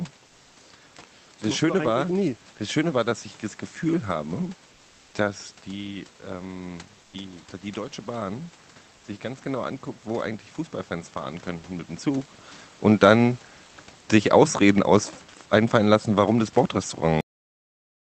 Das, Schöne war, nie. das Schöne war, dass ich das Gefühl habe, dass die, ähm, die, die Deutsche Bahn sich ganz genau anguckt, wo eigentlich Fußballfans fahren könnten mit dem Zug und dann sich Ausreden aus einfallen lassen, warum das Bordrestaurant Ach